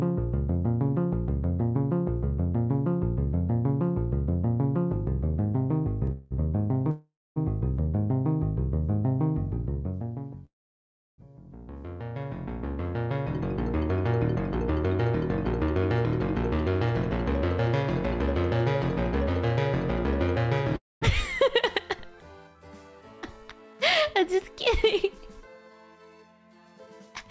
I'm just kidding.